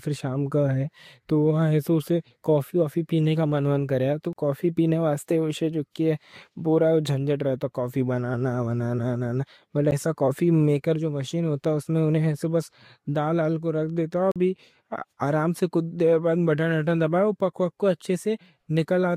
یا شام کا ہے تو اسے کوفی پینے کا منون کریا، تو کوفی پینے واسطے جو کہ ہے بورا ہے، جھنجٹ رہتا۔ تو کوفی بنانا بنانا بنانا۔ ایسا کوفی میکر جو مشین ہوتا ہے، اس میں بس ڈال رکھ دیتا ہے، ابھی آرام سے بٹن دبائے وہ کوفی کو اچھے سے نکل آتا